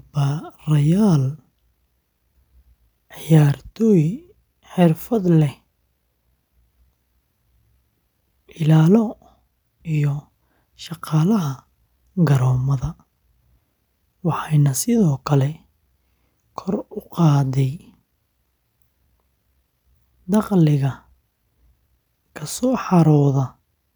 tababarayaal, ciyaartoy xirfadlayaal ah, ilaalo, iyo shaqaalaha garoomada, waxayna sidoo kale kor u qaadday dakhliga kasoo xarooda